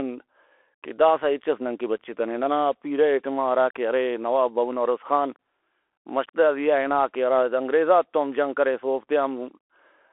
ہرفن کہ داسہ ہچس ننکہ بچتنے ننا پیرہ اے ٹائما ہراکہ ارے نواب بابو نوروز خان مَش تا زیہا ہنا کہ ہراانگریزاتو ہم جنگ کریسو اوفتے آ ہم